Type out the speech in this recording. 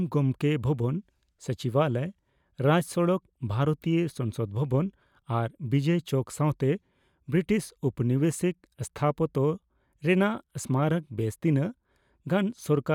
ᱜᱚᱢᱵᱮ ᱵᱷᱚᱵᱚᱱ, ᱥᱚᱪᱤᱵᱟᱞᱚᱭ, ᱨᱟᱡᱽᱥᱚᱲᱚᱠ, ᱵᱷᱟᱨᱚᱛᱤᱭᱚ ᱥᱚᱝᱥᱚᱫ ᱵᱷᱚᱵᱚᱱ ᱟᱨ ᱵᱤᱡᱚᱭ ᱪᱳᱣᱠ ᱥᱟᱛᱮ ᱵᱨᱤᱴᱤᱥ ᱳᱣᱯᱚᱱᱤᱵᱮᱥᱤᱠ ᱥᱛᱷᱟᱯᱚᱛᱛᱚ ᱨᱮᱱᱟᱜ ᱥᱢᱟᱨᱚᱠ ᱵᱮᱥ ᱛᱤᱱᱟᱹᱜᱼᱜᱟᱱ ᱥᱚᱨᱠᱟᱨᱤ